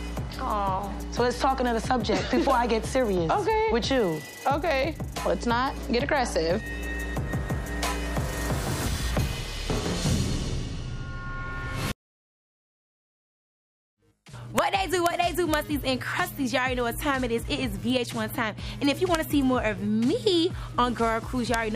Oh. So let's talk another subject before I get serious. Okay. With you. Okay. Let's not get aggressive. What they do, what they do, Musties and Crusties. You all already know what time it is. It is VH1 time. And if you want to see more of me on Girl Cruise, you all already